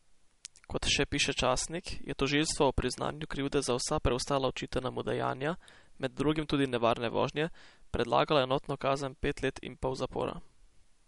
Kot še piše časnik, je tožilstvo ob priznanju krivde za vsa preostala očitana mu dejanja, med drugim tudi nevarne vožnje, predlagalo enotno kazen pet let in pol zapora.